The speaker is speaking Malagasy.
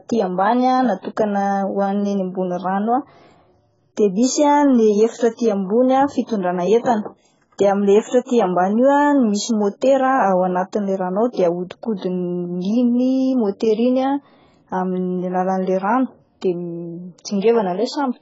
aty ambany ah natokana hoan'ny eny ambony rano ah, de misy ah ny efitra aty ambony fitondrana entana de amin'ilay efitra aty ambany io ah no misy motera ao anatin'ilay rano ao de ahodikodin'iny motera iny ah amin'ny alalan'le rano de m-mitsingevana ilay sambo